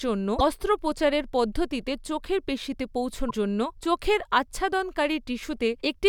জন্য অস্ত্রোপচারের পদ্ধতিতে চোখের পেশীতে পৌঁছনোর জন্য চোখের আচ্ছাদনকারী টিস্যুতে একটি